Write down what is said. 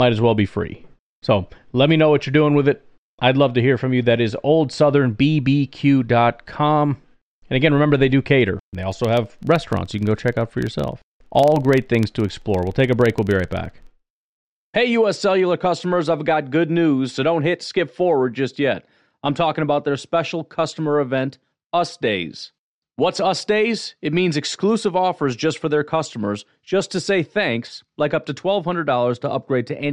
might as well be free. So, let me know what you're doing with it. I'd love to hear from you. That is oldsouthernbbq.com. And again, remember they do cater. They also have restaurants you can go check out for yourself. All great things to explore. We'll take a break. We'll be right back. Hey, U.S. Cellular customers, I've got good news, so don't hit skip forward just yet. I'm talking about their special customer event, Us Days. What's Us Days? It means exclusive offers just for their customers, just to say thanks, like up to $1,200 to upgrade to any